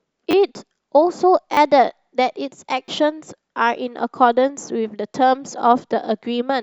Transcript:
it also added that its actions are in accordance with the terms of the agreement